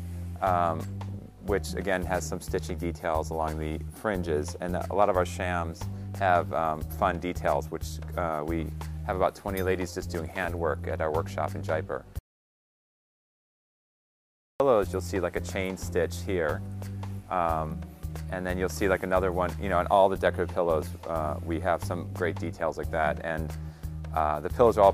um, which again has some stitching details along the fringes. And a lot of our shams have um, fun details, which uh, we have about 20 ladies just doing handwork at our workshop in Jaipur. pillows, you'll see like a chain stitch here um, and then you'll see like another one, you know, on all the decorative pillows, uh, we have some great details like that. And uh, the pillows are all